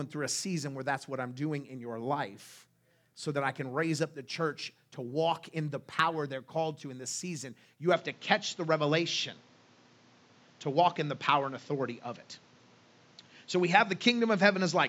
through a season where that's what I'm doing in your life so that I can raise up the church to walk in the power they're called to in this season. You have to catch the revelation to walk in the power and authority of it. So we have the kingdom of heaven is like.